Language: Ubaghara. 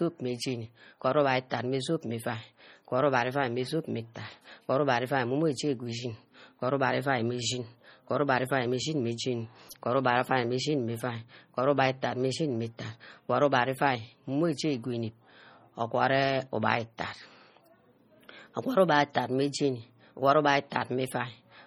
zup meh iuai, ogwod ubara iuai meh zup meh itat, ogwod ubara iuai meh umogo jeni ge shin, ogwod ubara iuai meh shin, ogwad ubara iuai meh shin meh jeni, ogwad ubara iuai meh shin meh iuai, ogwad ubara itat meh shin meh itat, ogwod ubara iuai mmeh he ge unip, ogwod eh ubara itat, ogwod ubara itat meh jenu, ogwod ubara itat meh iuah,